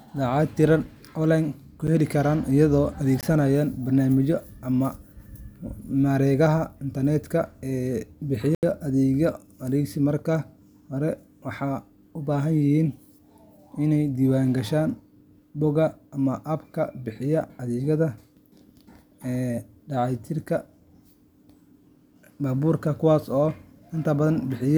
dayactir online ah ku heli karaan iyagoo adeegsanaya barnaamijyo ama mareegaha internet-ka ee bixiya adeegyadaas. Marka hore, waxay u baahan yihiin inay ka diiwaangashaan bogagga ama abka bixiya adeegga dayactirka baabuurta, kuwaas oo inta badan bixiya